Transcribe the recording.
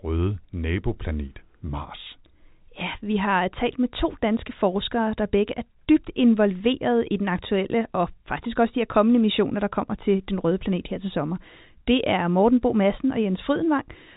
røde naboplanet, Mars. Ja, vi har talt med to danske forskere, der begge er dybt involveret i den aktuelle, og faktisk også de her kommende missioner, der kommer til den røde planet her til sommer. Det er Morten Bo Madsen og Jens Frydenvang,